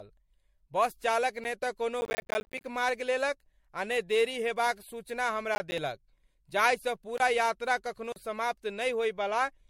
बस चालक ने तँ कोनो वैकल्पिक मार्ग लेलक आ ने देरी हेबाक सूचना हमरा देलक जाहिसँ पूरा यात्रा कखनो समाप्त नहि होइवला